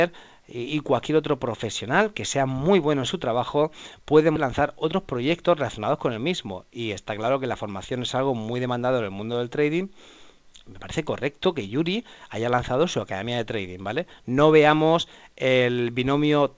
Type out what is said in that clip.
y cualquier otro profesional que sea muy bueno en su trabajo puede lanzar otros proyectos relacionados con el mismo. Y está claro que la formación es algo muy demandado en el mundo del trading. Me parece correcto que Yuri haya lanzado su academia de trading, ¿vale? No veamos el binomio